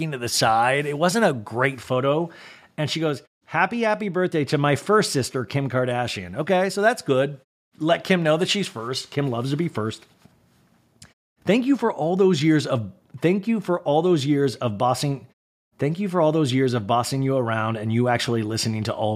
to the side. It wasn't a great photo. And she goes, Happy, happy birthday to my first sister, Kim Kardashian. Okay, so that's good. Let Kim know that she's first. Kim loves to be first. Thank you for all those years of thank you for all those years of bossing Thank you for all those years of bossing you around and you actually listening to all